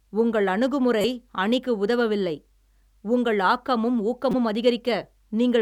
உங்கள் அணுகுமுறை அணிக்கு உதவவில்லை. உங்கள் ஆக்கமும், ஊக்கமும் அதிகரிக்க நீங்கள்